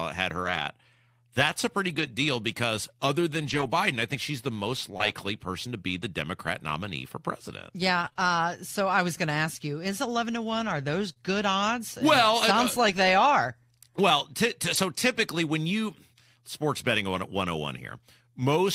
had her at, that's a pretty good deal because, other than Joe Biden, I think she's the most likely person to be the Democrat nominee for president. Yeah. Uh, so I was going to ask you: Is eleven to one? Are those good odds? Well, well, uh, sounds uh, like they are. Well, t- t- so typically when you sports betting on 101 here most